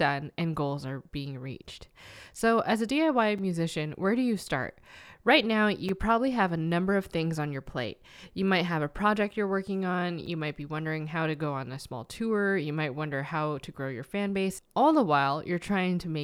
done, and goals are being reached. So, as a DIY musician, where do you start? Right now, you probably have a number of things on your plate. You might have a project you're working on, you might be wondering how to go on a small tour, you might wonder how to grow your fan base. All the while, you're trying to make